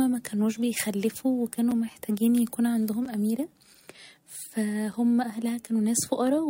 مكنوش بيخلفوا و كانو محتاجين يكون عندهم أميرة ف هما أهلها كانو ناس فقرا و